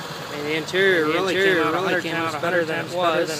I mean, the interior really came out 100 times better than